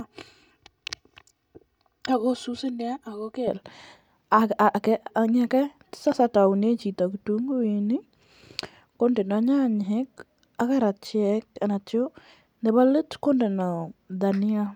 ak kosus inne ak kogel. Ak age sasa kotaune chito kitunguik ii kondeno chanyek ii ak karatiek anan chu. Nebo let kondeno dania.